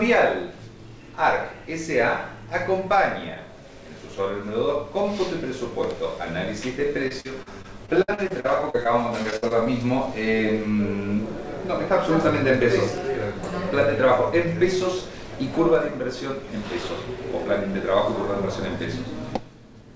Norvial, ARC, SA, acompaña en su sobre número 2, cómputo de presupuesto, análisis de precio, plan de trabajo que acabamos de hacer ahora mismo, no, no, está absolutamente en pesos, plan de trabajo en pesos y curva de inversión en pesos, o plan de trabajo y curva de inversión en pesos.